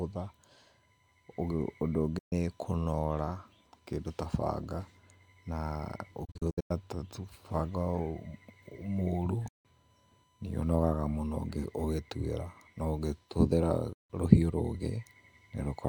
kũhũtha, ũndũ ũngĩ nĩ kũnora kĩndũ ta banga na ũkĩhũthĩra banga mũũru nĩ ũnogaga mũno ũgĩtuira na ũngĩhũthira rũhĩu rũgĩ nĩ